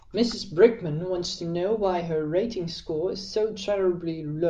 Mrs Brickman wants to know why her rating score is so terribly low.